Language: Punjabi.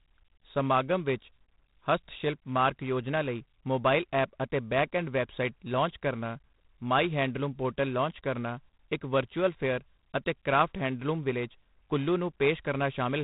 ਸਮਾਗਮ ਵਿੱਚ ਹਸਤਸ਼ਿਲਪ ਮਾਰਕ ਯੋਜਨਾ ਲਈ ਮੋਬਾਇਲ ਐਪ ਅਤੇ ਬੈਕ ਐਡ ਵੈੱਬਸਾਈਟ ਲਾਂਚ ਕਰਨਾ, ਮਾਈ ਹੈਂਡਲੂਮ ਪੋਰਟਲ ਲਾਂਚ ਕਰਨਾ, ਇੱਕ ਵਰਚੂਅਲ ਫੇਅਰ ਅਤੇ ਕਰਾਫਟ ਹੈਂਡਲੂਮ ਵਿਲੇਜ਼, ਕੁੱਲੂ ਨੂੰ ਪੇਸ਼ ਕਰਨਾ ਸ਼ਾਮਿਲ